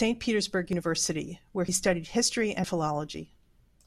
Saint Petersburg University, where he studied history and philology.